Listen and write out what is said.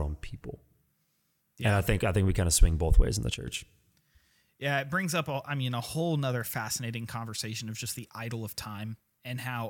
on people. Yeah. And I think I think we kind of swing both ways in the church. Yeah, it brings up, a, I mean, a whole nother fascinating conversation of just the idol of time and how